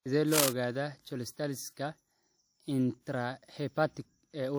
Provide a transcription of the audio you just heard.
Sidee loo ogaadaa cholestasis-ka intrahepatic ee